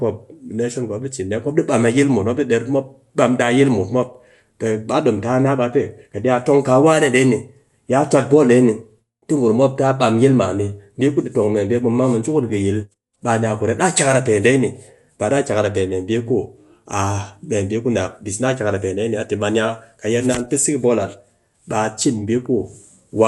kop mop ɗi bam dɨ a yil muut. mop dɨ der tɨ mop bam dɨ yil muut mop, pe daa ɗom taa naa baa tɨ kat ya tong kaa wane dee ni, yya cwat bol dee ni ti gurum mop ta bam yil man di. Bii ku ɗi tong mee pe ɓe mu mang mu ji ku ni kɨ yil, ɓe a ni a kuret, daa kikai a pe dee ni, ba daa a kikar a pe mee bii ku a mee bii ku ni a ku bis, daa kikar a pe dee ni, a tɨ kat yi naan pɨ siki bol an, bii cin bii ku